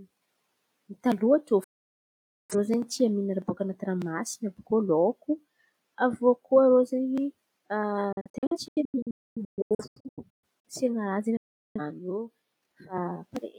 taloha teo irô zen̈y tia mihina raha baka an̈atin'ny ranomasy bakiô lôko. aviô koa irô zen̈y ten̈a tia mihina mofo asin̈a raha ze an̈abonany eo mba pare.